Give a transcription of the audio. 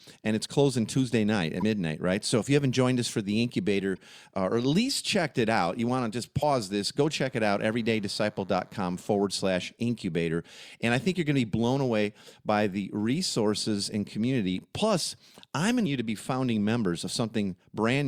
and it's closing Tuesday night at midnight, right? So if you haven't joined us for the incubator uh, or at least checked it out, you want to just pause this, go check it out, everydaydisciple.com forward slash incubator. And I think you're going to be blown away by the resources and community. Plus, I'm you to be founding members of something brand